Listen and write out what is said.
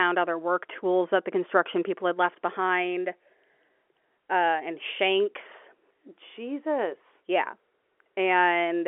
found other work tools that the construction people had left behind. Uh, and shanks. Jesus. Yeah. And